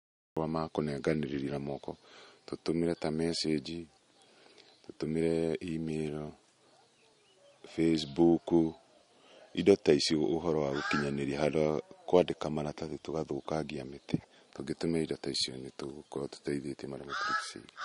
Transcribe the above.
marũa makũnenganĩrĩria na moko , tũtũmĩre ta mecenji, tũtũmĩre E-mail, Facebook, indo taicio ũhoro wagũkinyanĩria, handũ wagũkinyanĩria marathi tũgathũkangia mĩtĩ. Tũngĩtũma indo taicio nĩtũgũkorwo tũteithĩtie marĩa matũrigiceirie.